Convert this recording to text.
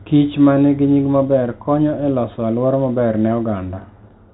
kich ma nigi nying maber konyo e loso alwora maber ne oganda.